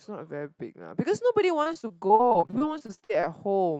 its not very big lah because nobody wants to go people wants to stay at home